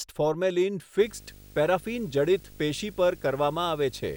Formalin fixed, paraffin જડિત પેશી પર કરવામાં આવે છે.